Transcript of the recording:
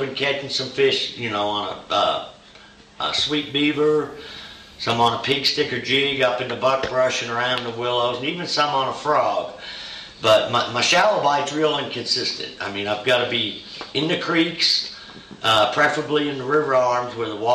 been catching some fish, you know, on a, uh, a sweet beaver, some on a pig sticker jig up in the buckbrush and around the willows, and even some on a frog. But my, my shallow bite's real inconsistent. I mean, I've got to be in the creeks, uh, preferably in the river arms where the